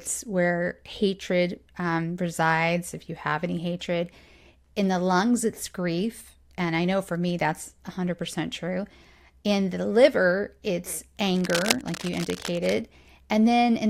it's where hatred um, resides, if you have any hatred. In the lungs, it's grief. And I know for me, that's 100% true. In the liver, it's anger, like you indicated. And then in